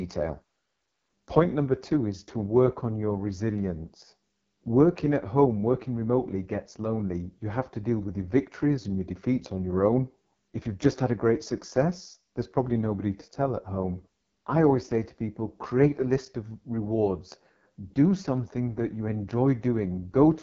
detail. Point number two is to work on your resilience. Working at home, working remotely gets lonely. You have to deal with your victories and your defeats on your own. If you've just had a great success, there's probably nobody to tell at home. I always say to people create a list of rewards do something that you enjoy doing, go to